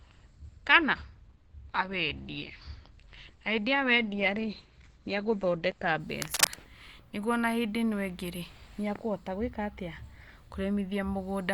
kana awendie. Na hĩndĩ awendia rĩ nĩ agũthondeka mbeca nĩgũo ona hĩndĩ ĩno ĩngĩ rĩ nĩ ekũhota gwĩka atia? kũrĩmithia mũgũnda